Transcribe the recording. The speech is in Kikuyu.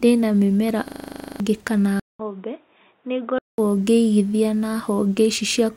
ndĩna mĩmera kana ng'ombe, nĩ ngoragwo ngĩigithia na honge ici